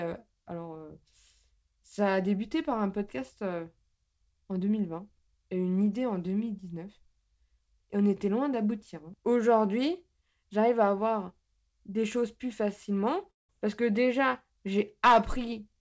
euh, alors, euh, ça a débuté par un podcast euh, en 2020 et une idée en 2019. Et on était loin d'aboutir. Hein. Aujourd'hui, j'arrive à avoir des choses plus facilement parce que déjà, j'ai appris